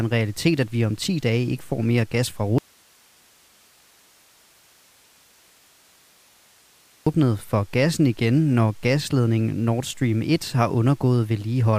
en realitet, at vi om 10 dage ikke får mere gas fra Rusland, åbnet for gassen igen, når gasledningen Nord Stream 1 har undergået vedligehold.